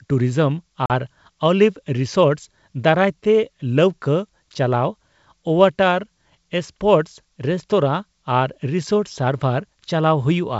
tourism ᱟᱨ Olive resorts ᱫᱟᱨᱟᱭ ᱛᱮ ᱞᱟᱣᱠᱟᱹ ᱪᱟᱞᱟᱣ, ᱳᱣᱟᱴᱟᱨ ᱮᱥᱯᱳᱨᱴᱚᱥ, ᱨᱮᱥᱛᱳᱨᱟ ᱟᱨ ᱨᱤᱥᱳᱨᱴ ᱥᱟᱨᱵᱷᱟᱨ ᱪᱟᱞᱟᱣ ᱦᱩᱭᱩᱜᱼᱟ